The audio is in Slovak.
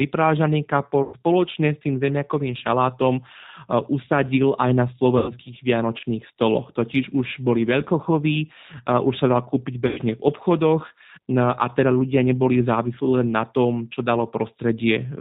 vyprážaný kapor spoločne s tým zemiakovým šalátom usadil aj na slovenských vianočných stoloch. Totiž už boli veľkochoví, už sa dal kúpiť bežne v obchodoch no a teda ľudia neboli závislí len na tom, čo dalo prostredie